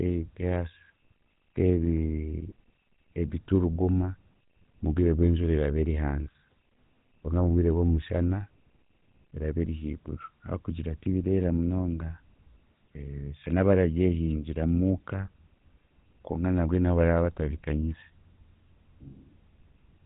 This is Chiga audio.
ebeeyi nk'eyasi nk'ebi- ebituruguma mu bwire bw'enjura eraba eri hansi konka mu bwire bw'omushana eraba eri hiiguru ah'okugira tibireera munonga shana abararyehingira muuka konka nabwe nabo baraba batabikanyize.